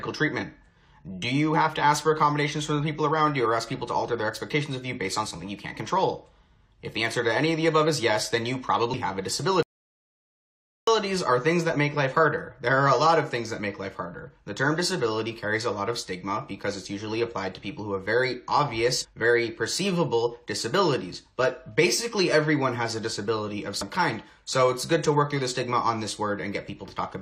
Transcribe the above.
treatment? Do you have to ask for accommodations from the people around you or ask people to alter their expectations of you based on something you can't control? If the answer to any of the above is yes, then you probably have a disability Disabilities are things that make life harder. There are a lot of things that make life harder. The term disability carries a lot of stigma because it's usually applied to people who have very obvious, very perceivable disabilities. But basically everyone has a disability of some kind. So it's good to work through the stigma on this word and get people to talk